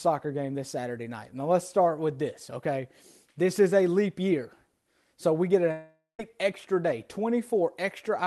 soccer game this Saturday night. Now, let's start with this, okay? This is a leap year. So we get a extra day, 24 extra